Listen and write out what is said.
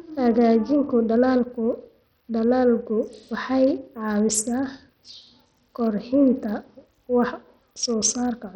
Hagaajinta dalaggu waxay caawisaa kordhinta wax soo saarka